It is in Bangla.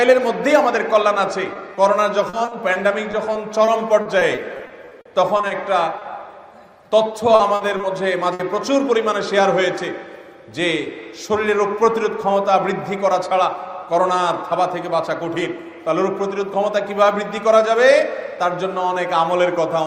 মধ্যেই আমাদের কল্যাণ আছে করোনা যখন প্যান্ডামিক যখন চরম পর্যায়ে তখন একটা তথ্য আমাদের মধ্যে মাঝে প্রচুর পরিমাণে শেয়ার হয়েছে যে শরীরে রোগ প্রতিরোধ ক্ষমতা বৃদ্ধি করা ছাড়া করোনার থাবা থেকে বাঁচা কঠিন তাহলে রোগ প্রতিরোধ ক্ষমতা কিভাবে বৃদ্ধি করা যাবে তার জন্য অনেক আমলের কথা